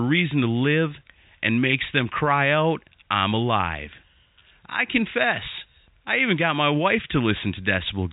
reason to live and makes them cry out, I'm alive. I confess, I even got my wife to listen to Decibel